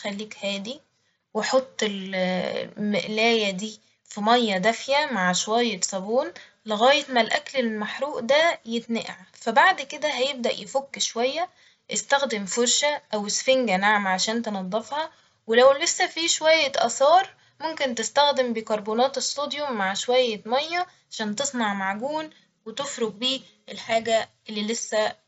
خليك هادي ، وحط ال- مقلاية دي في مية دافية مع شوية صابون لغاية ما الأكل المحروق ده يتنقع ، فبعد كده هيبدأ يفك شوية ، استخدم فرشة أو اسفنجة ناعمة عشان تنضفها ولو لسه في شوية آثار ممكن تستخدم بيكربونات الصوديوم مع شوية مية عشان تصنع معجون وتفرك بيه الحاجة اللي لسه